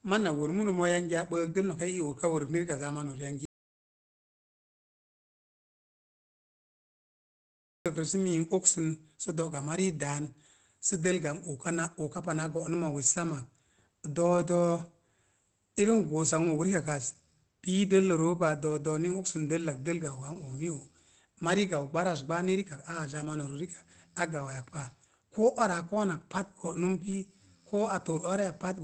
Maz na wor munə mo̱o̱ yangi a gbəək dəl nok e ii oka work ni rikak zamanu yangi dəlləkrə sə mii n oksən sə do̱'gamarii daan sə dəl gamn ooka naa ookapa naa go'numa wessammak. Do̱o̱ do̱o̱, irim goosa n og rikakkaz pii dəllə roo pa. Do̱o̱ do̱o̱ ni n ogsən dəllak dəl gau gan oomi o'. Marii gau gbaras gba ni rikak aa a zamanu rikak a gauwak pa. Koo ara a ko̱o̱nak pat go̱ num pii, koo a for aray pat